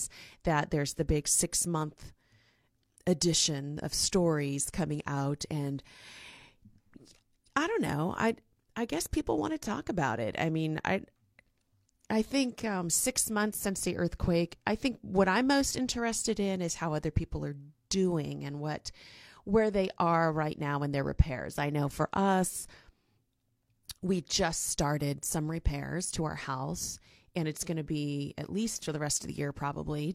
that there's the big six month edition of stories coming out? And I don't know. I I guess people want to talk about it. I mean, I I think um, six months since the earthquake. I think what I'm most interested in is how other people are doing and what where they are right now in their repairs. I know for us we just started some repairs to our house and it's going to be at least for the rest of the year probably